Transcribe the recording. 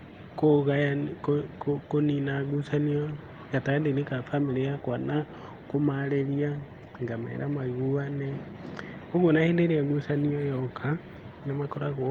kũnina ngucanio gatagatĩ ya famĩlĩ yakwa na kũmarĩria, kũmera maiguane kwoguo ona rĩrĩa ngucanio yoka nĩ makoragwo